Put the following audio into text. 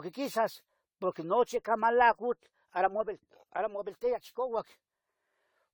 quiquisas porqui nochi ica malacutl (ruido de garganta) ara moviltia chicavac